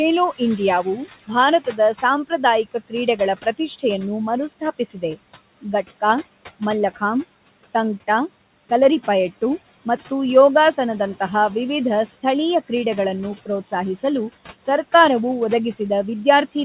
ಖೇಲೋ ಇಂಡಿಯಾವು ಭಾರತದ ಸಾಂಪ್ರದಾಯಿಕ ಕ್ರೀಡೆಗಳ ಪ್ರತಿಷ್ಠೆಯನ್ನು ಮರುಸ್ಥಾಪಿಸಿದೆ, ಗಟ್ಕಾ, ಮಲ್ಲಖಾಂಬ್, ತಂಗ್ ಟ, ಕಲರಿಪಯಟ್ಟು ಮತ್ತು ಯೋಗಾಸನದಂತಹ ವಿವಿಧ ಸ್ಥಳೀಯ ಕ್ರೀಡೆಗಳನ್ನು ಪ್ರೋತ್ಸಾಹಿಸಲು ಸರ್ಕಾರವು ಒದಗಿಸಿದ ವಿದ್ಯಾರ್ಥಿವೇತನ